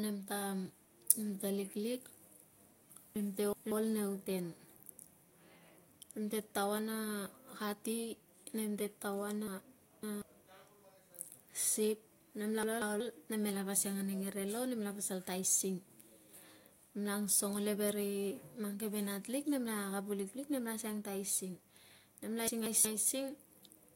nemta, nemta liklik, nem te ol nei uten. Nem te taoa na kati, nem te taoa na sip. Nem la ol, ol, nem mela pasiang ane ngerelo nem la pasal ta aising. Nem la angsongo le ve ri mang keve natlik, nemla kavulik nemla siang tan aising, nemla aising, aising